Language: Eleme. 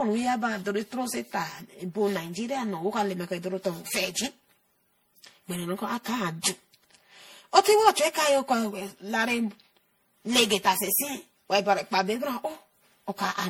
ogbire-yaba dor thro so ɛta nigera nor wo ka lana kɔ̃ dor ɛta ofiijii gbere akaa ju untiwo chu ɛka kɔ’ olari osi le gita so sii wa bra ɛkpabe bra oo oka ah